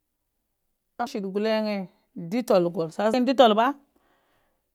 endasiɗi gullen detol shasanaki detolba